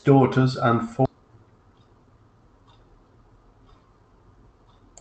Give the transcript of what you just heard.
daughters and four